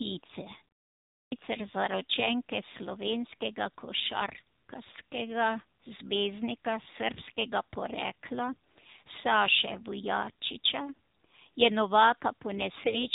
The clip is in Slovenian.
sicer zaročenke slovenskega košarkarskega zvezdnika srbskega porekla Saše Vujačića, je Novaka ponesreči